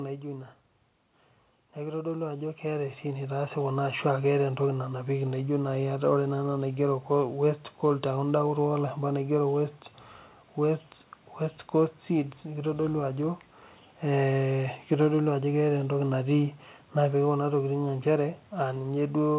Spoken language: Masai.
kitodolu Ajo keeta esiai naitasi Kuna ashu keeta entoki nanapiekie amu ore enda naigero waste cost seeds naa kitodolu Ajo keeta entoki napiki Kuna tokitin aa